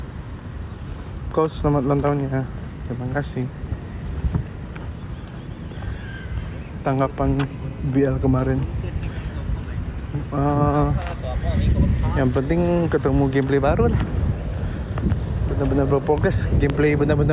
kau selamat ulang tahun ya terima kasih tanggapan BL kemarin uh, yang penting ketemu gameplay baru lah benar-benar berprogres gameplay benar-benar